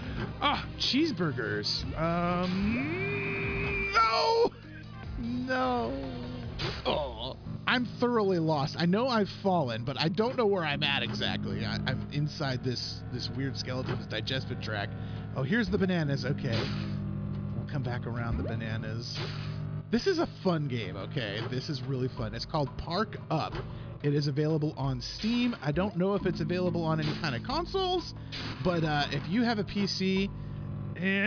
Ah, oh, cheeseburgers. Um, no. No. Oh. I'm thoroughly lost. I know I've fallen, but I don't know where I'm at exactly. I, am inside this this weird skeleton's digestive tract. Oh, here's the bananas. Okay, we'll come back around the bananas. This is a fun game. Okay, this is really fun. It's called Park Up. It is available on Steam. I don't know if it's available on any kind of consoles, but uh, if you have a PC